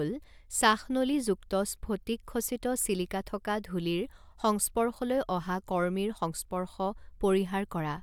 হ'ল শ্বাসনলী যুক্ত স্ফটিকখচিত চিলিকা থকা ধূলিৰ সংস্পৰ্শলৈ অহা কৰ্মীৰ সংস্পৰ্শ পৰিহাৰ কৰা।